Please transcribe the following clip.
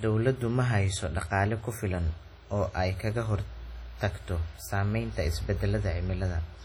Dawladdu ma haysato dhaqaale ku filan oo ay kaga hortagto saamaynta isbeddelka cimilada.